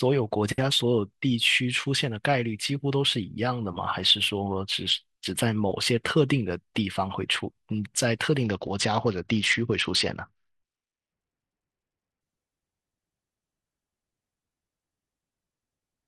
有国家、所有地区出现的概率几乎都是一样的吗？还是说只是只在某些特定的地方会出，嗯，在特定的国家或者地区会出现呢？